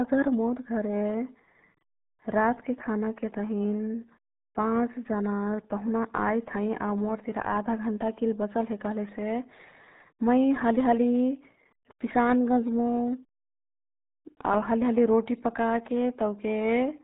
अगर मोर् घरे रातके खानाके तहिन पाँच जना पहुना आईत् हैं। आऊ मोर् तिरा आधा घण्टा किल बचल हे कह्लेसे मै हाली हाली पिसान गंन्जमु, आउ हालीहाली रोटी पकाके तौके